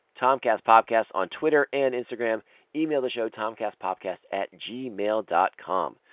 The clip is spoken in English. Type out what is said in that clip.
Tomcast Podcast on Twitter and Instagram. Email the show, tomcastpodcast at gmail.com.